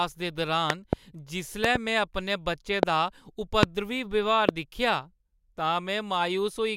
दे दरान जिसलै में अपने बच्चे दा उपद्रवी ब्यहार दिक्खेआ तां में मायूस होई